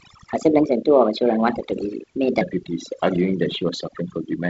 her siblings and two of her children wanted to be made deputies arguing that she was suffering from